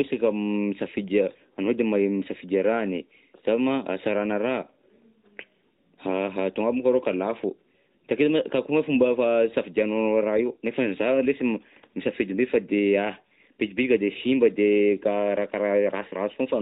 isaka misafidy a, agnao de mahay misafidy e raha any e, zahao moa hasarana raha, aha toagny moa karô ka lafo, takeo moa karakory moa fomba fa, safidianao raha io, nefany zaho lesy misafidy mi fa de ah bilobiloka de simba de karaha karaha rasirasy foagna, fa